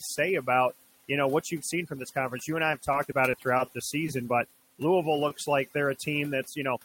say about you know what you've seen from this conference. You and I have talked about it throughout the season, but Louisville looks like they're a team that's you know